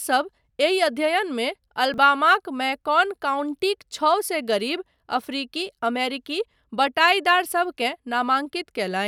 एहि अध्ययनमे अलबामाक मैकॉन काउन्टीक छओ सए गरीब, अफ्रीकी अमेरिकी बटाईदारसबकेँ नामांकित कयलनि।